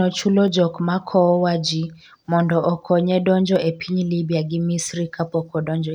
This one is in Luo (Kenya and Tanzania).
nochulo jok ma kowo wa ji mondo okonye donjo e piny Libya gi Misri kapok odonjo